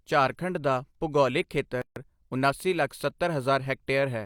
ਝਾਰਖੰਡ ਦਾ ਭੂਗੋਲਿਕ ਖੇਤਰ ਉਨਾਸੀ ਲੱਖ ਸੱਤਰ ਹਜਾਰ ਹੈਕਟੇਅਰ ਹੈ।